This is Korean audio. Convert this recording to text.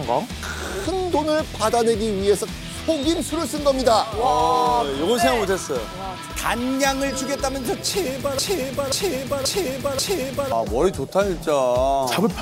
큰 돈을 받아내기 위해서 튀김수를 쓴 겁니다. 와, 네, 건 생각 못했어요. 단양을 주겠다면서 제발 머리 좋다 진짜. 잡을